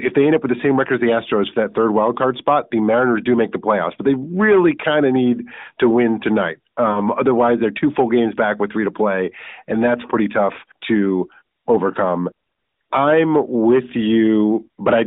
if they end up with the same record as the Astros for that third wild card spot, the Mariners do make the playoffs, but they really kind of need to win tonight. Um, otherwise, they're two full games back with three to play, and that's pretty tough to overcome. I'm with you, but I